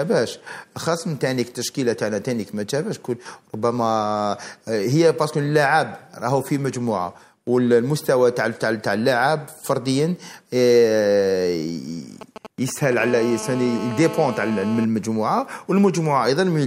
يتشابهش خصم تانيك التشكيله تاعنا تانيك ما تشابهش ربما هي باسكو اللاعب راهو في مجموعه والمستوى تاع تاع تاع اللاعب فرديا آه، يسهل على يديبون يعني تاع من المجموعه والمجموعه